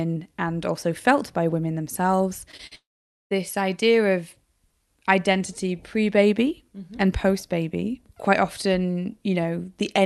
and also felt by women themselves this idea of identity pre baby mm-hmm. and post baby. Quite often, you know, the